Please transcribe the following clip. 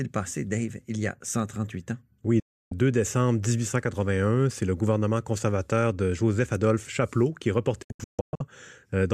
passé, Dave, il y a 138 ans? Oui, 2 décembre 1881, c'est le gouvernement conservateur de Joseph-Adolphe Chapelot qui est reporté au pouvoir. Euh,